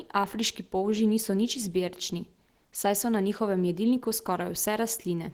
afriški polži niso nič izbirčni, saj so na njihovem jedilniku skoraj vse rastline.